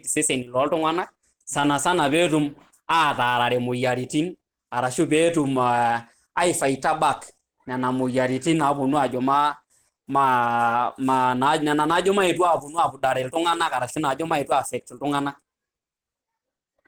iseseni loo lntung'anak petum sana sana ataarare imoyiaritin ashu peetum ai fighter back nena moyiaritin naponu ajo ma maa ma nena najo maenu apudare iltung'anak arashu nena najo maetu affect iltung'anak .